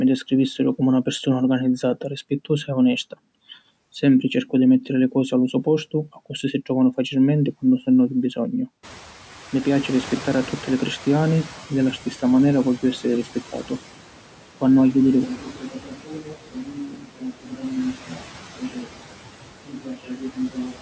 descrivissiru comu na pirsuna organizzata, rispittusa e onesta. Sempri cercu di mettiri li cosi a lu so postu accussì si trovanu facilmenti quannu sunnu di bisognu. Mi piaci rispittari a tutti li cristiani e di la stissa manera vogghiu essiri rispittatu. Quannu haiu di diri quarchi cosa a quarcunu, la dicu cu la chiù granni onestà e sincerità. Mi piaci aviri na relazioni